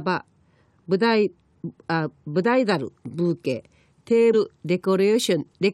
束舞台あ舞台だるブーケテールデコレーションデ